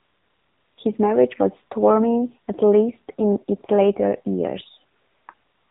His marriage was stormy, at least in its later years.